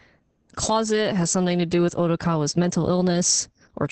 closet has something to do with Odokawa's mental illness or